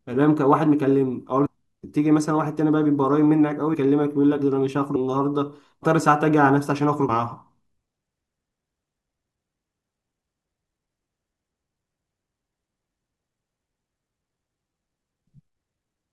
الاقي واحد مكلمني اقول تيجي مثلا واحد تاني بقى بيبقى قريب منك قوي يكلمك يقول لك ده انا مش هخرج النهارده فبضطر ساعات اجي على نفسي عشان اخرج معاهم